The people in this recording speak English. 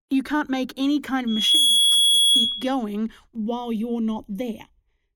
You can't make any kind of machine that has to keep going while you're not there.